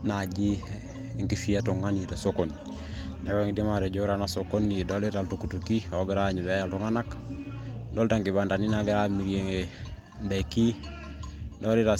naaji enkishui e tung'ani te sokoni neeku ekiindim atejo ore ena sokoni idolta iltukituki oogiraa aanyu peeya iltung'anak idolita inkibandani naagiray amirie indaiki idolita